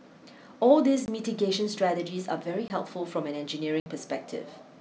all these mitigation strategies are very helpful from an engineering perspective